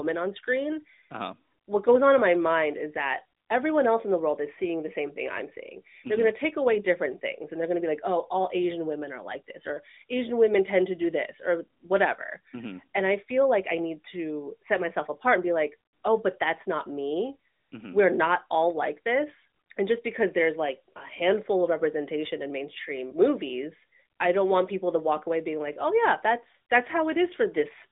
woman on screen. Uh-huh. What goes on in my mind is that everyone else in the world is seeing the same thing I'm seeing. They're mm-hmm. going to take away different things and they're going to be like, oh, all Asian women are like this, or Asian women tend to do this, or whatever. Mm-hmm. And I feel like I need to set myself apart and be like, oh, but that's not me. Mm-hmm. We're not all like this. And just because there's like a handful of representation in mainstream movies, I don't want people to walk away being like, "Oh yeah, that's that's how it is for this